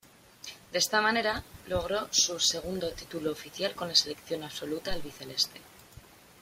De esta manera, logró su segundo título oficial con la Selección absoluta albiceleste.